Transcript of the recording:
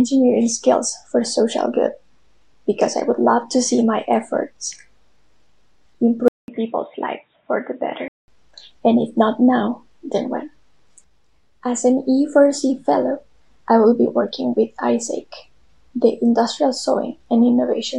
engineering skills for social good because I would love to see my efforts improving people's lives for the better. And if not now, then when? As an E4C fellow, I will be working with ISAIC, the Industrial Sewing and Innovation